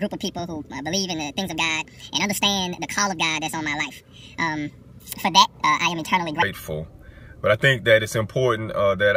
group of people who uh, believe in the things of God and understand the call of God that's on my life. Um, for that, uh, I am eternally grateful. But I think that it's important uh, that